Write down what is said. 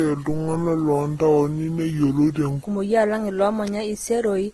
ore itung'anak loontaoni neyiolo tenkumoi alang iloomanya iseroi